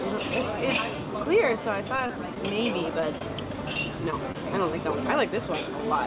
It's, it's clear, so I thought maybe, but no, I don't like that one. I like this one a lot.